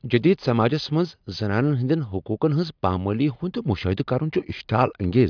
جدید سماجس منٛز زنانن ہٕنٛدٮ۪ن حقوقن ہٕنز پامٲلی ہُند مشاہدٕ کرُن چُھ اشتعال انگیز۔